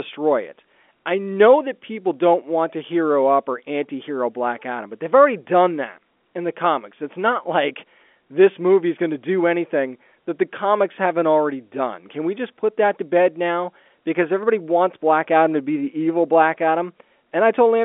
destroy it. I know that people don't want to hero up or anti hero Black Adam, but they've already done that in the comics. It's not like this movie's going to do anything that the comics haven't already done. Can we just put that to bed now? Because everybody wants Black Adam to be the evil Black Adam. And I totally